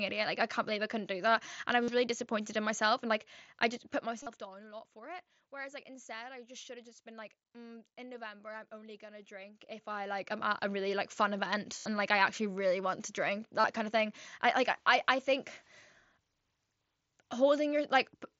idiot. Like, I can't believe I couldn't do that, and I was really disappointed in myself, and like, I just put myself down a lot for it. Whereas like instead, I just should have just been like, mm, in November, I'm only gonna drink if I like I'm at a really like fun event, and like I actually really want to drink that kind of thing. I like I I think holding your like